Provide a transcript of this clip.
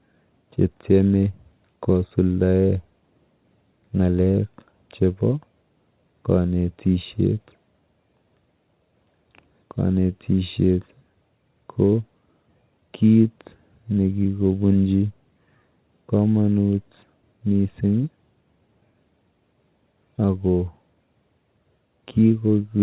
chetyeme kosuldae ng'alek chepo kanetishhet. Kanetishekt ko kit nekikobunji komonut mising ako kikoker